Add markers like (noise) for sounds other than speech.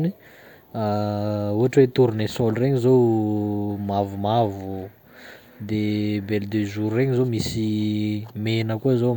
(hesitation) ohatry hoe tournesol regny zao (hesitation) mavomavo de belle de jour regny zao misy (hesitation) mena koa zao